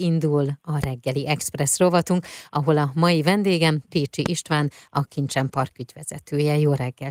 indul a reggeli express rovatunk, ahol a mai vendégem Pécsi István, a Kincsen Park ügyvezetője. Jó reggelt